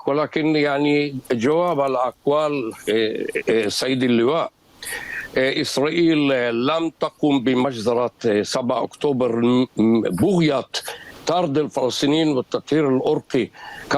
ولكن يعني جواب على أقوال سيد اللواء آه، إسرائيل آه، لم تقم بمجزرة 7 آه، أكتوبر بغية طرد الفلسطينيين والتطهير الأرقي